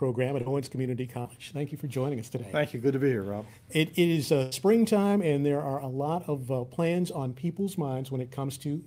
Program at Owens Community College. Thank you for joining us today. Thank you. Good to be here, Rob. It is uh, springtime, and there are a lot of uh, plans on people's minds when it comes to